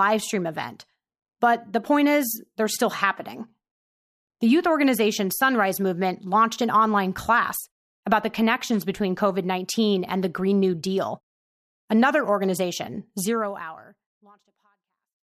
live stream event. But the point is, they're still happening. The youth organization Sunrise Movement launched an online class about the connections between COVID 19 and the Green New Deal. Another organization, Zero Hour, launched a podcast.